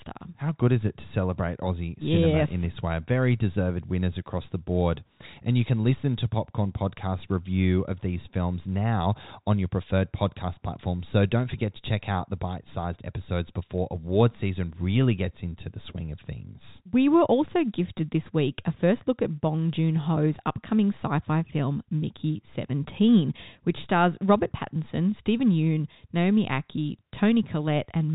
star. How good is it to celebrate Aussie yes. cinema in this way? Very deserved winners across the board. And you can listen to Popcorn Podcast review of these films now on your preferred podcast platform. So don't forget to check out the bite sized episodes before award season really gets into the swing of things. We were also gifted this week a first look at Bong Joon Ho's upcoming sci fi film, Mickey 17, which stars stars Robert Pattinson, Steven Yeun, Naomi Ackie, Toni Collette, and